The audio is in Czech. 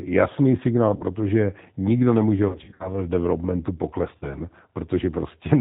jasný signál, protože nikdo nemůže očekávat v developmentu pokles cen, protože prostě